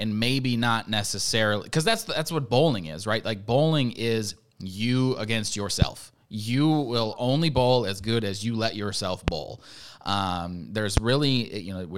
and maybe not necessarily because that's that's what bowling is, right? Like bowling is you against yourself. You will only bowl as good as you let yourself bowl. Um, there's really, you know, we're